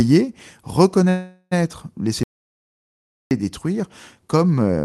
reconnaître les cellules les détruire comme